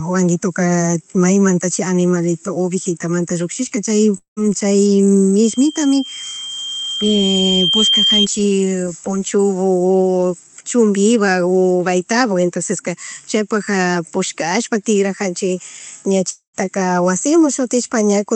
guaguituka maymantacha animalito ovejitamantamanta llukshishka chay misllmitami pullkajanchik pocho o chumbibag o bayetagu entoncesca chaypagjaka pushkashpa tigrajanchik ña chijitaaka wasiman shutishpa ña